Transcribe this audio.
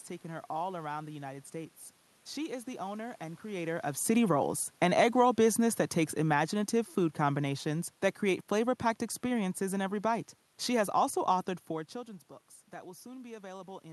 taken her all around the United States. She is the owner and creator of City Rolls, an egg roll business that takes imaginative food combinations that create flavor packed experiences in every bite. She has also authored four children's books that will soon be available in